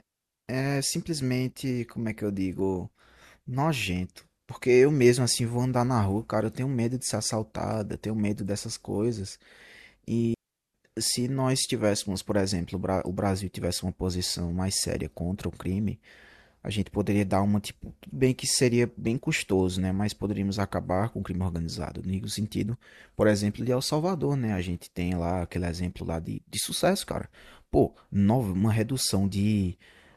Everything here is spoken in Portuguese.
é, é simplesmente, como é que eu digo, nojento. Porque eu mesmo, assim, vou andar na rua, cara, eu tenho medo de ser assaltado, eu tenho medo dessas coisas. E se nós tivéssemos, por exemplo, o Bra- o Brasil tivesse uma posição mais séria contra o crime, A gente poderia dar uma, tipo, tudo bem que seria bem custoso, né? Mas poderíamos acabar com o crime organizado, no sentido, por exemplo, de El Salvador, né? A gente tem lá aquele exemplo lá de, de sucesso, cara. Pô, nove, uma redução de